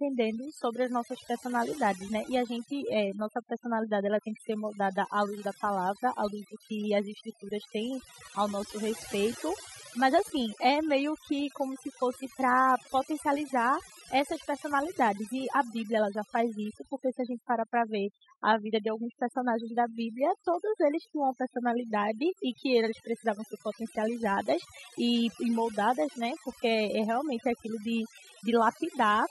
entendendo sobre as nossas personalidades, né? E a gente, é, nossa personalidade, ela tem que ser moldada à luz da palavra, à luz do que as escrituras têm ao nosso respeito. Mas, assim, é meio que como se fosse para potencializar essas personalidades. E a Bíblia, ela já faz isso, porque se a gente parar para ver a vida de alguns personagens da Bíblia, todos eles tinham uma personalidade e que eles precisavam ser potencializadas e, e moldadas, né? Porque é realmente aquilo de, de lapidar.